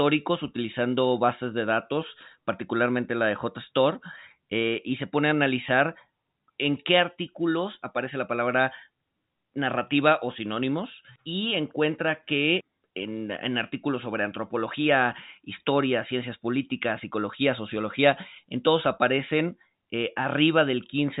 históricos utilizando bases de datos, particularmente la de JSTOR, eh, y se pone a analizar en qué artículos aparece la palabra narrativa o sinónimos y encuentra que en, artículos sobre antropología, historia, ciencias políticas, psicología, sociología, en todos aparecen eh, arriba del